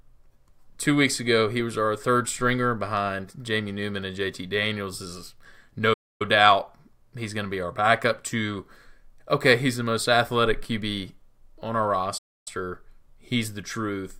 two weeks ago he was our third stringer behind jamie newman and jt daniels this is no doubt he's going to be our backup to okay he's the most athletic qb on our roster he's the truth